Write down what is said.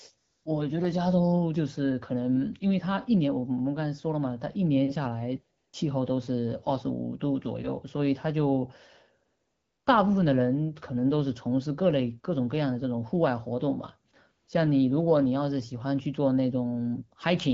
我觉得加州就是可能，因为它一年，我们刚才说了嘛，它一年下来气候都是二十五度左右，所以它就大部分的人可能都是从事各类各种各样的这种户外活动嘛。像你，如果你要是喜欢去做那种